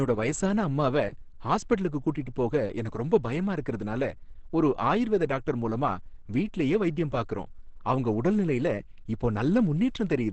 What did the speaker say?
என்னோட வயசான அம்மாவை ஹாஸ்பிட்டலுக்கு கூட்டிட்டு போக எனக்கு ரொம்ப பயமா இருக்கறதுனால ஒரு ஆயுர்வேத டாக்டர் மூலமா வீட்லையே வைத்தியம் பாக்கறோம், அவங்க உடல்நிலைல இப்போ நல்ல முன்னேற்றம் தெரியுது.